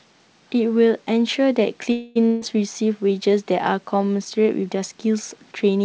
IT will ensure that cleaners receive wages that are commensurate with their skills training